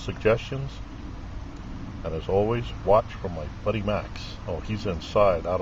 suggestions. And as always, watch for my buddy Max. Oh, he's inside out